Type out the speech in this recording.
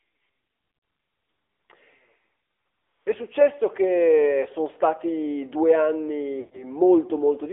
È successo che sono stati due anni molto molto